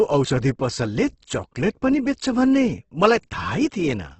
औषधि पसलले चकलेट पनि बेच्छ भन्ने मलाई थाहै थिएन!